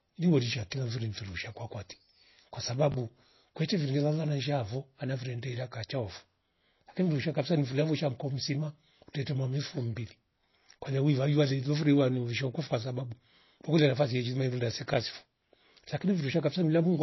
nimorisha kela mfirivi mfelusha kwakate kwasabu kwete viwelala naishavo ana vre ndeira kacha ofu lakini ndusha kabisa nufulavo sha komsima kuteta mwamifu mbili kwalia wi laliwa lingerivu wanu veshikwa fu kwasababu vukulia nafasi hiriji merinda sikasifo lakini virifi shaka kafisa mlenga mngwa